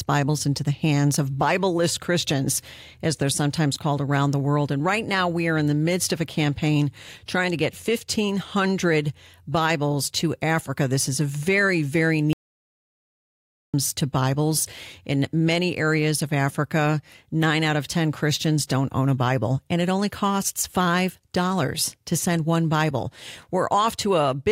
Bibles into the hands of Bibleless Christians, as they're sometimes called around the world. And right now, we are in the midst of a campaign trying to get 1,500 Bibles to Africa. This is a very, very needy comes to Bibles. In many areas of Africa, nine out of 10 Christians don't own a Bible, and it only costs $5 to send one Bible. We're off to a bit